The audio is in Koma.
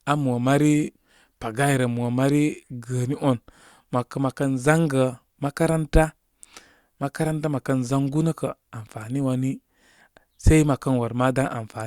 á mo mari paga ayrə mo mari gəəni on. Mə ‘wakə məkən zaygə makaranta, makaranta mə kən zaygu nə kə amfani wani sai mə kən wor ma dan amfani